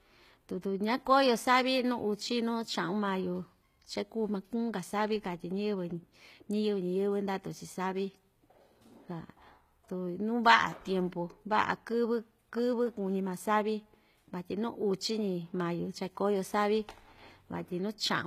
tutu ñaa koyo savi nuu uchi nuu chaꞌun mayu cha ikuu makun‑ka savi katyi ñiyɨvɨ, ñiyɨvɨ ñiyɨ́vɨ́ ndatu‑chi savi ta tuu nuu vaꞌa tiempu vaꞌa kɨvɨ kɨvɨ kuñi maa savi vatyi nuu uchi‑ñi mayu cha koyo savi vatyi nuu chaꞌun